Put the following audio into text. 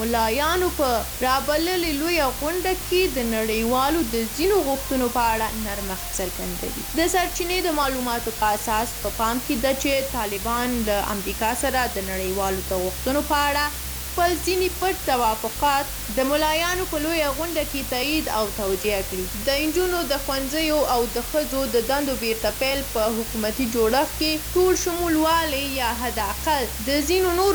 ملایانو په رابللې لوی غونډه کې د نړیوالو د ځینو غوښتنو په اړه نرمښت څرګندوي د سرچینې د معلوماتو په اساس په پا پام کې ده چې طالبان له امریکا سره د نړیوالو د غوښتنو په اړه خپل ځینی پټ توافقات د ملایانو په لویه غونډه کې تایید او توجیه کړي د انجونو د خوندزیو او د خزو د دندو بیرته پیل په حکومتي جوړښت کې ټول شمولوالی یا حداقل د ځینو نورو